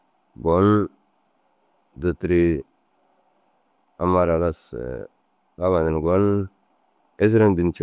gon duturii amma ru halas « abba nuruu gon ešeren dîndu